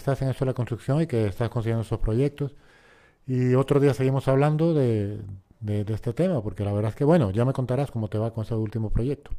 estás en esto de la construcción y que estás consiguiendo esos proyectos. Y otro día seguimos hablando de, de- de este tema, porque la verdad es que, bueno, ya me contarás cómo te va con ese último proyecto.